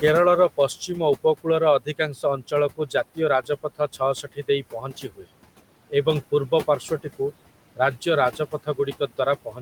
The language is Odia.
କେରଳର ପଶ୍ଚିମ ଉପକୂଳର ଅଧିକାଂଶ ଅଞ୍ଚଳକୁ ଜାତୀୟ ରାଜପଥ ଛଅଷଠି ଦେଇ ପହଞ୍ଚିହୁଏ ଏବଂ ପୂର୍ବ ପାର୍ଶ୍ୱଟିକୁ ରାଜ୍ୟ ରାଜପଥଗୁଡ଼ିକ ଦ୍ୱାରା ପହଞ୍ଚିହୁଏ